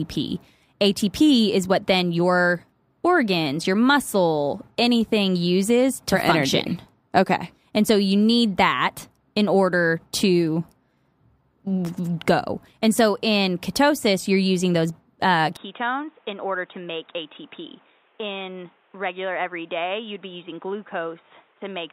ATP. ATP is what then your organs, your muscle, anything uses to For function. Energy. Okay. And so you need that in order to go. And so in ketosis, you're using those uh, ketones in order to make ATP. In regular every day, you'd be using glucose to make